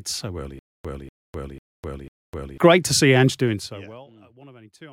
it's so early great to see Ange doing so yeah. well. Mm. Uh, one of only two